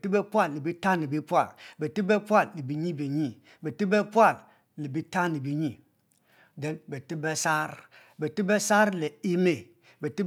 bepual le bitanyi bipual betebebepual le benyi benyi beteb bepual le batany binti the beteb besar betebe sar le me beteb